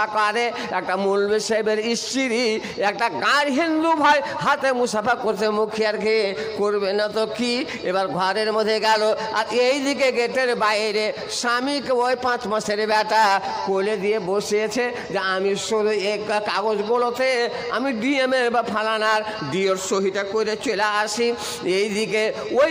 করে একটা মুলবে সাহেবের স্ত্রী একটা গাঁর হিন্দু ভাই হাতে মুসাফা করছে মুখিয়ার খেয়ে করবে না তো কি এবার ঘরের মধ্যে গেল আর এই দিকে গেটের বাইরে স্বামীকে ওই পাঁচ মাসের বেটা কোলে দিয়ে বসিয়েছে যে আমি শুধু এক কাগজগুলোতে আমি ডিএমের বা ফালানার ডিওর সহিটা করে চলে আসি এই দিকে ওই